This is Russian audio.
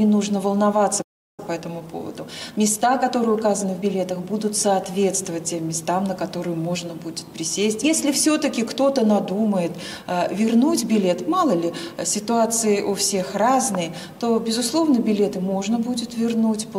не нужно волноваться по этому поводу. Места, которые указаны в билетах, будут соответствовать тем местам, на которые можно можно будет присесть. Если все-таки кто-то надумает э, вернуть билет, мало ли, э, ситуации у всех разные, то, безусловно, билеты можно будет вернуть,